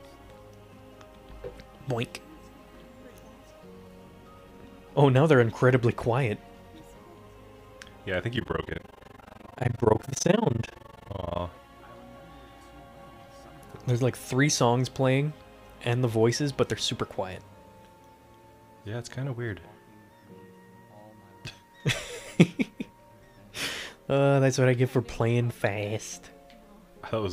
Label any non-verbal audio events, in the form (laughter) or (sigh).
Boink. Oh, now they're incredibly quiet. Yeah, I think you broke it. I broke the sound. Aw. There's like three songs playing and the voices, but they're super quiet. Yeah, it's kind of weird. (laughs) Uh, that's what I get for playing fast. I thought those